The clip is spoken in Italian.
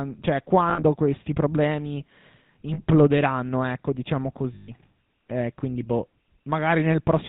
cioè quando questi problemi imploderanno, ecco, diciamo così. Eh, quindi, boh, magari nel prossimo